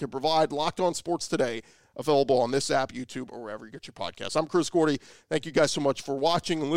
can provide. Locked On Sports Today, available on this app, YouTube, or wherever you get your podcasts. I'm Chris Gordy. Thank you guys so much for watching and